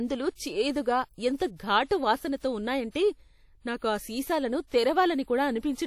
మందులు చేదుగా, ఎంత ఘాటు వాసనతో ఉన్నాయంటే నాకు ఆ సీసాలను తెరవాలని కూడా అనిపించడం